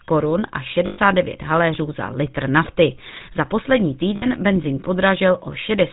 korun a 69 haléřů za litr nafty. Za poslední týden benzín podražil o